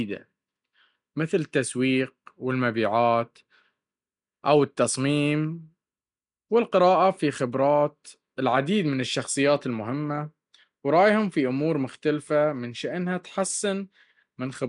مثل التسويق والمبيعات أو التصميم والقراءة في خبرات العديد من الشخصيات المهمة ورايهم في أمور مختلفة من شأنها أتحسن من